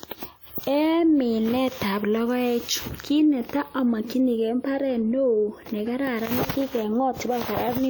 En minetab lokoechu kinetai amakchinigei mbaret neoo ne kararan